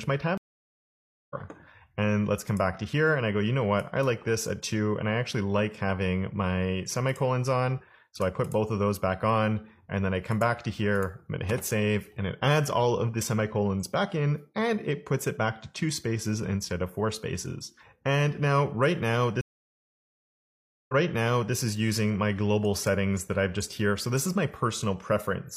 my tab four. And let's come back to here and I go, you know what? I like this at two and I actually like having my semicolons on. So I put both of those back on and then I come back to here, I'm gonna hit save and it adds all of the semicolons back in and it puts it back to two spaces instead of four spaces. And now right now, this is using my global settings that I've just here. So this is my personal preference.